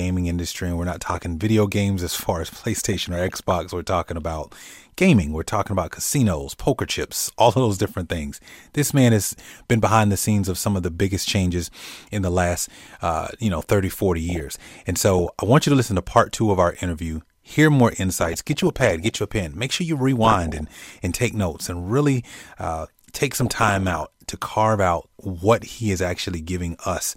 gaming industry. And we're not talking video games as far as PlayStation or Xbox. We're talking about gaming. We're talking about casinos, poker chips, all of those different things. This man has been behind the scenes of some of the biggest changes in the last, uh, you know, 30, 40 years. And so I want you to listen to part two of our interview hear more insights, get you a pad, get you a pen. Make sure you rewind and, and take notes and really uh, take some time out to carve out what he is actually giving us